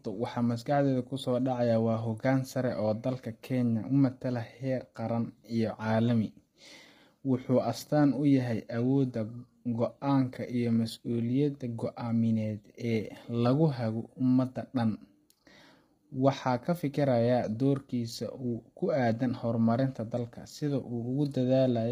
maxaa maskaxdayda kusoo dhacaya? Waa hoggaan sare oo dalka Kenya u matala heer qaran iyo caalami. Wuxuu astaan u yahay awoodda go’aanka iyo mas’uuliyadda go’aan lagu hago ummadda dhan. Waxaan ka fikirayaa doorkiisa ku aaddan horumarinta dalka, sida uu ugu dadaalayo